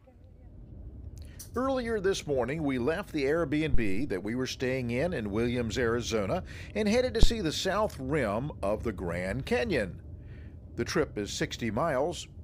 Earlier this morning, we left the Airbnb that we were staying in in Williams, Arizona, and headed to see the south rim of the Grand Canyon. The trip is 60 miles,